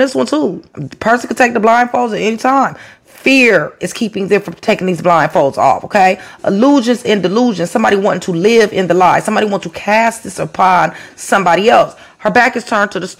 this one too. The person could take the blindfolds at any time. Fear is keeping them from taking these blindfolds off, okay? Illusions and delusions. Somebody wanting to live in the lie. Somebody want to cast this upon somebody else. Her back is turned to the